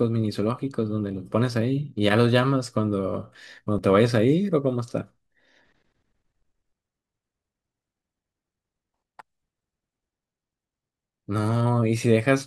mini zoológicos, donde los pones ahí y ya los llamas cuando, cuando te vayas a ir o cómo está. No, y si dejas